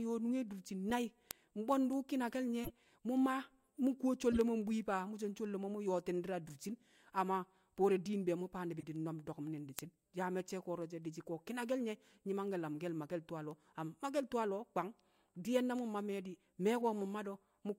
yo̱o̱ nunge durshin nai̱ mbwẹndu̱ ki̱nake̱l nye̱ mu̱ mor, mu̱ kuwo sholle mo̱ mbwii fa, mu̱ so̱ sholle mo̱ mu̱ nyo̱o̱ti̱n di̱r adurshin, amma fo̱o̱re̱ diin be̱e̱ mu̱ faa ni̱bi̱ nno̱m di̱ ndo̱ku̱m ni̱n di̱shi̱in. Yaa me̱cce̱ ko̱ro̱ she̱ di̱shi̱ ko̱ ki̱nake̱l nye̱, nyi̱ mangke̱ lam makke̱l tu̱u̱ a lo̱o̱, amma makkẹl tu̱u̱ a lo̱o̱ kwang. Di̱ye̱n na mu̱ mma me̱e̱ di̱, me̱e̱ ko̱ mu̱ nma do̱, mu̱